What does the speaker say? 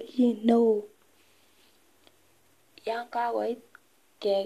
kelchin neoo yaankagoit kegees,